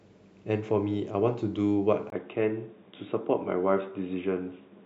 and for me I want to do what I can to support my wife decisions